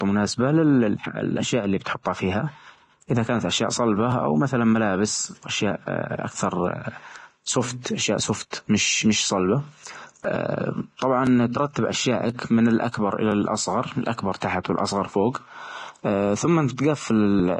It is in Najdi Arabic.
مناسبة للاشياء اللي بتحطها فيها اذا كانت اشياء صلبة او مثلا ملابس اشياء اكثر سوفت اشياء سوفت مش مش صلبة طبعا ترتب اشيائك من الاكبر الى الاصغر الاكبر تحت والاصغر فوج ثم انت تجفل